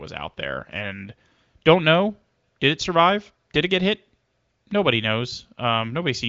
was out there and don't know did it survive did it get hit nobody knows. Um, nobody seems